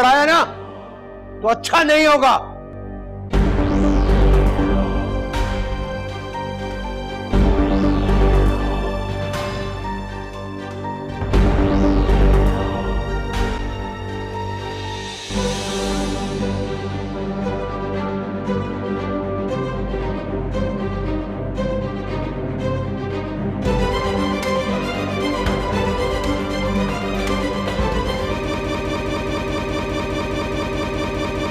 बढ़ाया ना तो अच्छा नहीं होगा